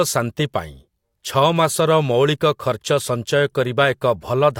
ଶାନ୍ତି ପାଇଁ, ଛଅ ମାସର ମୌଳିକ ଖର୍ଚ୍ଚ ସଞ୍ଚୟ କରିବା ଏକ ଭଲ